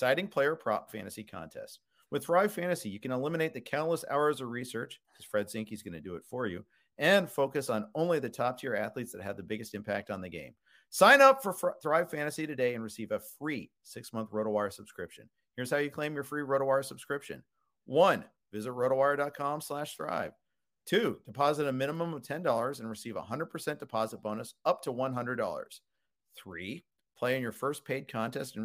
exciting player prop fantasy contest. With Thrive Fantasy, you can eliminate the countless hours of research, because Fred Zinkie is going to do it for you, and focus on only the top tier athletes that have the biggest impact on the game. Sign up for Thrive Fantasy today and receive a free six month RotoWire subscription. Here's how you claim your free RotoWire subscription one, visit rotowire.com slash thrive. Two, deposit a minimum of $10 and receive a 100% deposit bonus up to $100. Three, play in your first paid contest and